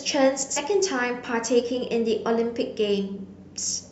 Chen's second time partaking in the Olympic games